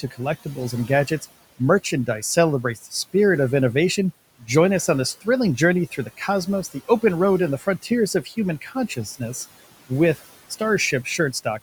to collectibles and gadgets, merchandise celebrates the spirit of innovation. Join us on this thrilling journey through the cosmos, the open road, and the frontiers of human consciousness with starshipshirts.com.